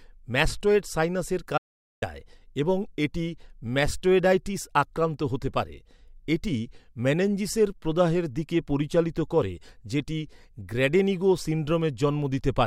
Mastoid সাইনাসের কাছ যায় এবং এটি ম্যাস্টয়েডাইটিস আক্রান্ত হতে পারে। এটি মেনেঞ্জিসের প্রদাহের দিকে পরিচালিত করে, যেটি গ্র্যাডেনিগো সিনড্রোমের জন্ম দিতে